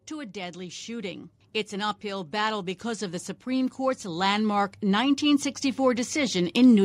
to a deadly shooting. It's an uphill battle because of the Supreme Court's landmark 1964 decision in New